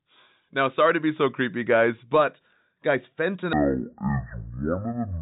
now, sorry to be so creepy, guys, but Guys, fentanyl is one of the